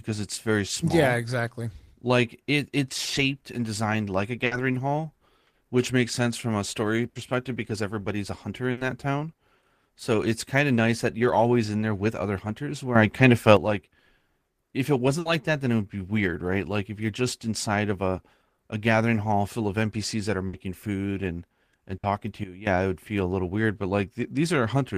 because it's very small. Yeah, exactly. Like it it's shaped and designed like a gathering hall, which makes sense from a story perspective because everybody's a hunter in that town. So it's kind of nice that you're always in there with other hunters where I kind of felt like if it wasn't like that then it would be weird, right? Like if you're just inside of a a gathering hall full of NPCs that are making food and and talking to you, yeah, it would feel a little weird, but like th- these are hunters,